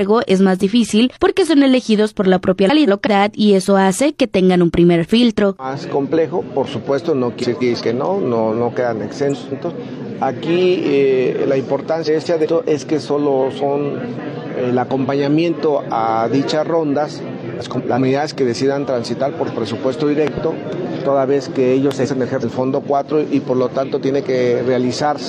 es más difícil porque son elegidos por la propia localidad y eso hace que tengan un primer filtro. Más complejo, por supuesto, no quiere decir que no, no, no quedan exentos. Aquí eh, la importancia de esto es que solo son eh, el acompañamiento a dichas rondas las comunidades que decidan transitar por presupuesto directo, toda vez que ellos ejercen el Fondo 4 y por lo tanto tiene que realizarse